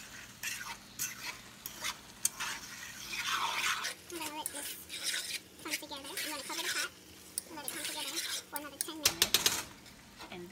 I'm going to let this come together. I'm going to cover the pot let it come together for another 10 minutes and